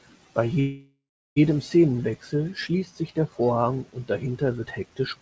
Bei jedem Szenenwechsel schließt sich der Vorhang und dahinter wird hektisch